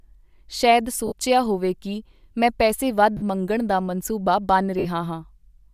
ਸ਼ੈਦ ਸੋਚਿਆ ਹੋਵੇ ਕੀ ਮੈਂ ਪੈਸੇ ਵਧ ਮੰਗਣ ਦਾ ਮਨਸੂਬਾ ਬੰਨ੍ਹ ਰਿਹਾ ਹਾਂ.